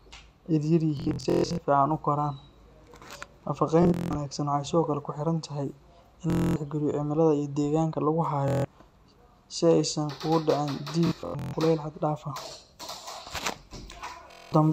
yaryihiin si ay si fiican u koraan. Nafaqeynta wanaagsan waxay sidoo kale ku xirantahay in tixgeliyo cimilada iyo deegaanka lagu hayo, si aysan ugu dhicin diif ama kulayl xad dhaaf ah.